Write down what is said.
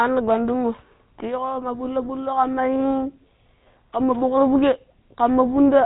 waana gbandum mo̱ ta yiiƙo ma ɓullo̱-ɓullo̱ ƙammai ƙamma buƙra fuke, ƙamma fwada